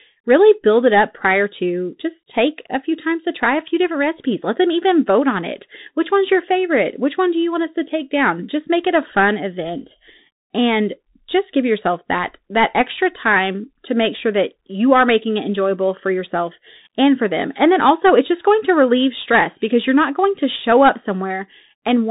really build it up prior to. Just take a few times to try a few different recipes. Let them even vote on it. Which one's your favorite? Which one do you want us to take down? Just make it a fun event and just give yourself that that extra time to make sure that you are making it enjoyable for yourself and for them. And then also it's just going to relieve stress because you're not going to show up somewhere and